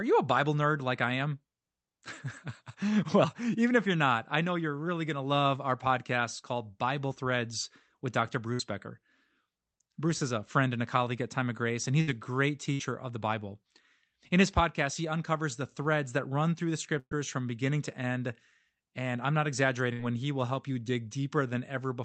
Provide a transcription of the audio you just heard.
you a Bible nerd like I am? well, even if you're not, I know you're really going to love our podcast called Bible Threads with Dr. Bruce Becker. Bruce is a friend and a colleague at Time of Grace, and he's a great teacher of the Bible. In his podcast, he uncovers the threads that run through the scriptures from beginning to end. And I'm not exaggerating when he will help you dig deeper than ever